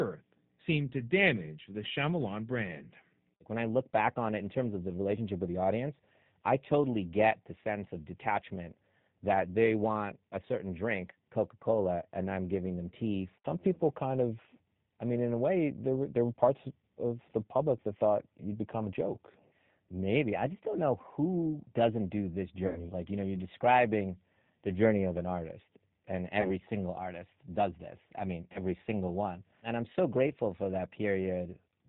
Earth seemed to damage the Shyamalan brand. When I look back on it in terms of the relationship with the audience, I totally get the sense of detachment that they want a certain drink, Coca Cola, and I'm giving them tea. Some people kind of, I mean, in a way, there were, there were parts of the public that thought you'd become a joke. Maybe. I just don't know who doesn't do this journey. Like, you know, you're describing the journey of an artist and every single artist does this. I mean, every single one. And I'm so grateful for that period